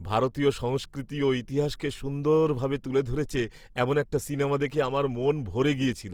ভারতীয় সংস্কৃতি ও ইতিহাসকে সুন্দরভাবে তুলে ধরেছে এমন একটা সিনেমা দেখে আমার মন ভরে গিয়েছিল।